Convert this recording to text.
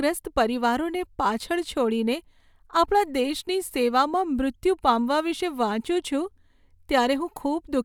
પરિવારોને પાછળ છોડીને આપણા દેશની સેવામાં મૃત્યુ પામવા વિશે વાંચું છું, ત્યારે હું ખૂબ